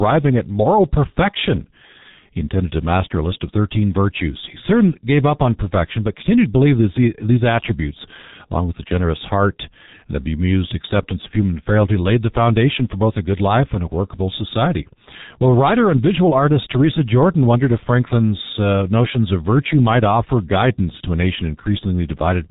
arriving at moral perfection. He intended to master a list of 13 virtues. He soon gave up on perfection, but continued to believe that these attributes, along with a generous heart and a bemused acceptance of human frailty, laid the foundation for both a good life and a workable society. Well, writer and visual artist Teresa Jordan wondered if Franklin's uh, notions of virtue might offer guidance to a nation increasingly divided